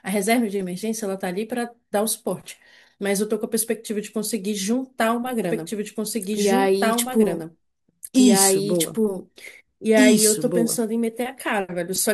A reserva de emergência, ela tá ali para dar o suporte. Mas eu tô com a perspectiva de conseguir juntar uma grana. E aí, tipo, isso, boa. E aí eu tô pensando em meter a cara, velho. Só